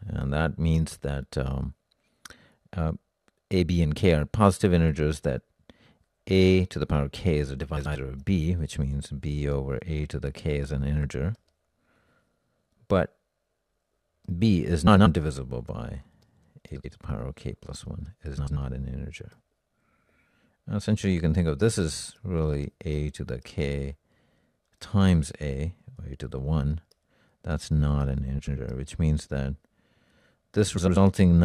and that means that um, uh, a, b, and k are positive integers that a to the power of k is a divisor of b, which means b over a to the k is an integer. But b is not divisible by a to the power of k plus 1 is not an integer. Now essentially, you can think of this as really a to the k times a, to the 1, that's not an integer, which means that this resulting